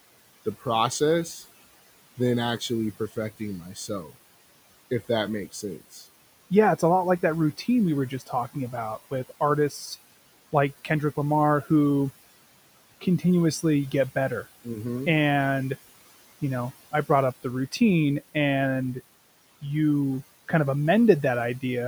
the process than actually perfecting myself, if that makes sense. Yeah, it's a lot like that routine we were just talking about with artists like Kendrick Lamar who continuously get better. Mm-hmm. And, you know, I brought up the routine and you kind of amended that idea